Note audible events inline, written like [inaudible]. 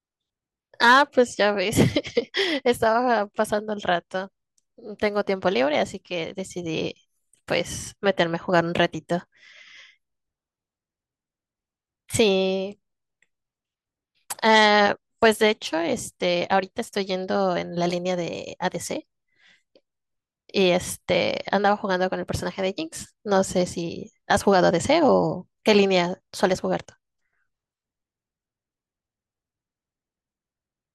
Ah, pues ya ves, [laughs] estaba pasando el rato. Tengo tiempo libre, así que decidí pues meterme a jugar un ratito. Sí, ah, pues de hecho, este, ahorita estoy yendo en la línea de ADC y este, andaba jugando con el personaje de Jinx. No sé si has jugado ADC o qué línea sueles jugar tú.